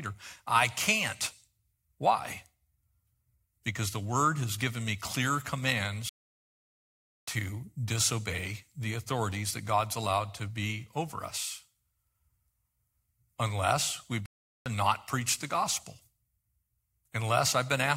later. I can't. Why? because the word has given me clear commands to disobey the authorities that God's allowed to be over us. Unless we've to not preach the gospel. Unless I've been asked